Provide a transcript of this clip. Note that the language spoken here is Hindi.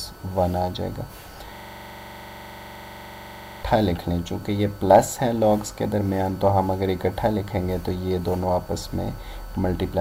वन आ जाएगा इकट्ठा लिख लें चूँकि ये प्लस है लॉग्स के दरमियान तो हम अगर इकट्ठा लिखेंगे तो ये दोनों आपस में मल्टीप्लाई